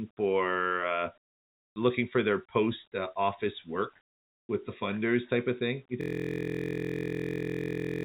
for uh, looking for their post uh, office work? with the funders type of thing? You think